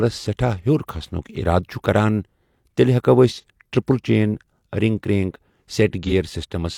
سیٚٹھا ہیور کھسنُک اِرادٕ چُھ کَران، تیٚلہِ ہیٚکو أکِس triple chainring crankset gear systems